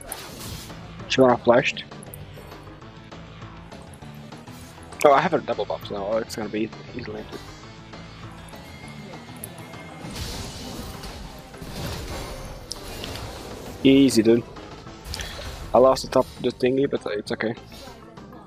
She went flashed. Oh, I have a double buff now. So it's gonna be easily. Easy, dude. I lost the top of the thingy, but it's okay.